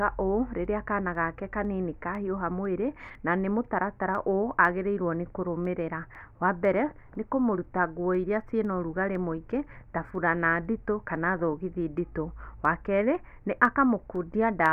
ũũ rirĩa kana gake kanini kahiũha mwĩrĩ, na nĩ mũtaratara ũũ agĩrĩrwo nĩ kũrũmĩrĩra, wambere, nĩ kũmũrũta nguo iria cina ũrugarĩ mwĩingĩ ta burana ndito, kana thogithi ndito, wakerĩ, nĩ akamũkundia ndawa